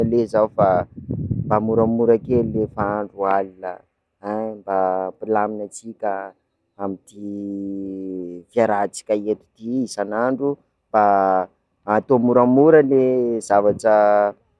ley zaho fa, mba moramora kely ley fa andro alina, hein mba ampilamina antsika amty fiarahantsika eto ty isan'andro, mba ataovy moramora ley zavatra-